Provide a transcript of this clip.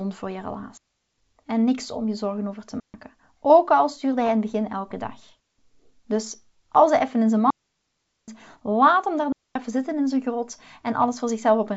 voor je relatie. En niks om je zorgen over te maken. Ook al stuurde hij in het begin elke dag. Dus als hij even in zijn laat hem daar even zitten in zijn grot en alles voor zichzelf op een